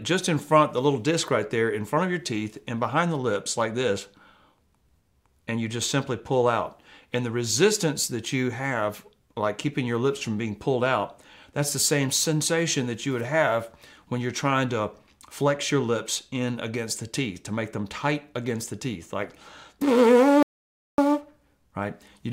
just in front, the little disc right there, in front of your teeth and behind the lips like this, and you just simply pull out. And the resistance that you have, like keeping your lips from being pulled out, that's the same sensation that you would have when you're trying to flex your lips in against the teeth to make them tight against the teeth, like, right? You